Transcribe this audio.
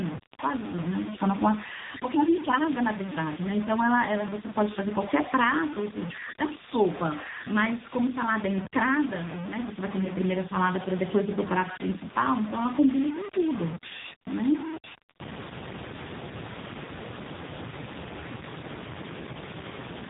quase tudo, né? Só não com a... Porque ela encarga, na verdade, né? Então, ela, ela, você pode fazer qualquer prato, assim, até uma sopa. Mas como salada é entrada, né? Você vai comer primeiro a salada para depois ir para o prato principal. Então, ela combina com tudo, né?